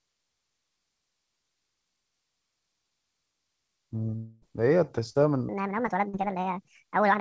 مم. ده هي تحسها من من أول ما اتولدنا كده اللي هي أول واحدة في المنيو